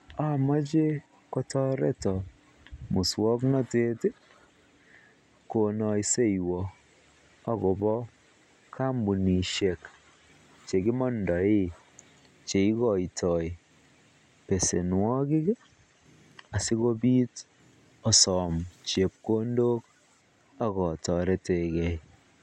amache kotoreto muswoknotet konoyseywo akobo kampunishek chekimondoei cheikoitoi besenwogik asikobiit asom chepkondok akotoretegei.